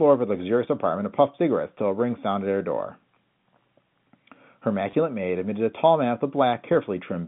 floor of her luxurious apartment and puffed cigarettes till a ring sounded at her door. Her immaculate maid admitted a tall man with a black, carefully trimmed